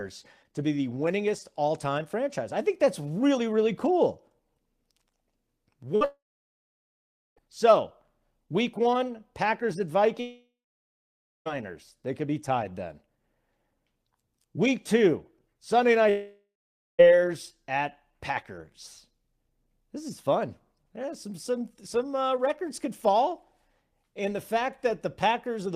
to be the winningest all time franchise. I think that's really, really cool. One So, week one, Packers at Vikings, Niners. They could be tied then. Week two, Sunday night Bears at Packers. This is fun. Yeah, some some some uh, records could fall. And the fact that the Packers are the